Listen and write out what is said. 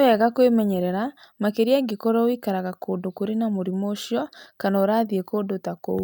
wega kwĩmenyerera, makĩria angĩkorũo ũikaraga kũndũ kũrĩ na mũrimũ ũcio kana ũrathiĩ kũndũ ta kũu.